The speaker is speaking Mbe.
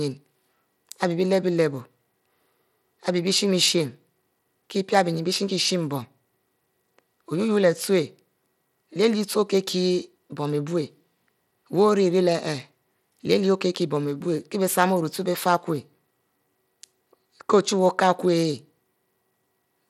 nyin kie pie bie bie nyin abie bielebie ari bie shin-shin kie pie bie nyin nie shin-shin bom oyyo leh utur lie-lie okie kie bom abu kie bie som orue bie fieku ko ochuwue